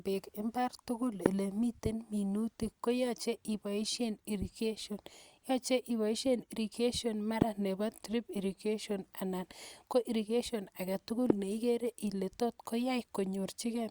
beek imbaar tugul olemiten minutik koyoche ibooshien irrigation, yoche iboishien irrigation mara nekisochin anan ko irrigation agetugul neikere Ile tot koyai konyorchigei